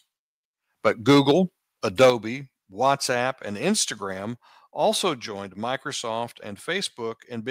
But Google, Adobe, WhatsApp, and Instagram also joined Microsoft and Facebook in